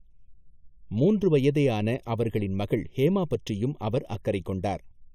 மூன்று வயதே ஆன அவர்களின் மகள் ஹேமா பற்றியும் அவர் அக்கறை கொண்டார்.